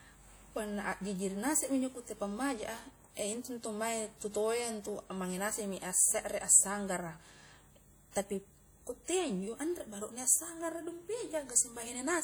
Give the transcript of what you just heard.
Punna akjijiri ngasek minjo ku utte pammaja a, intu-ntu mae tutuayya intu amange ngasek mi assekre, assanggara, tapi ku uttea injo anre barukne assanggara dumpi eja, gassing bahine ngasek,